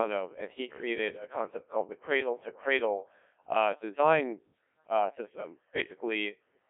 McDonough, and he created a concept called the cradle to cradle uh, design uh, system. Basically,